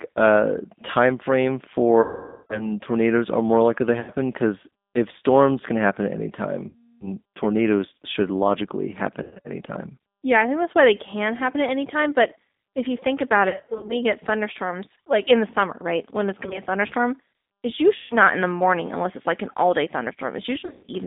a time frame for tornadoes are more likely to happen? Because if storms can happen at any time, then tornadoes should logically happen at any time. Yeah, I think that's why they can happen at any time, but if you think about it, when we get thunderstorms, like in the summer, right? When it's going to be a thunderstorm, it's usually not in the morning unless it's like an all day thunderstorm. It's usually an evening